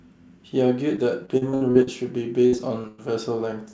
he argued that payment rates should be based on vessel length